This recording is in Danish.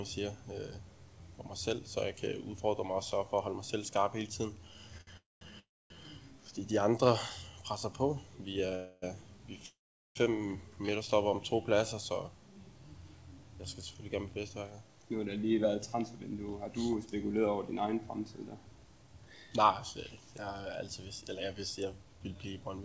man siger, øh, for mig selv, så jeg kan udfordre mig og sørge for at holde mig selv skarp hele tiden. Fordi de andre presser på. Vi er, vi er fem midterstopper om to pladser, så jeg skal selvfølgelig gøre mit bedste hver Nu har der lige været transfervindue. Har du spekuleret over din egen fremtid der? Nej, slet ikke. Jeg altså, altid vidst, eller jeg vidste, at jeg ville blive i Brøndby.